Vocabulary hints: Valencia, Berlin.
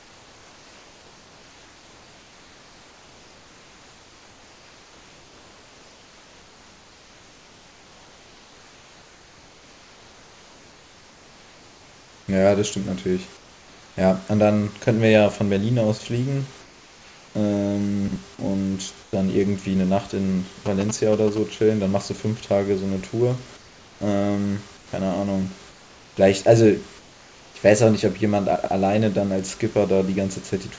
Ja, ja, das stimmt natürlich. Ja, und dann könnten wir ja von Berlin aus fliegen ähm, und dann irgendwie eine Nacht in Valencia oder so chillen. Dann machst du fünf Tage so eine Tour. Ähm, keine Ahnung. Vielleicht, also Ich weiß auch nicht, ob jemand a- alleine dann als Skipper da die ganze Zeit die Tour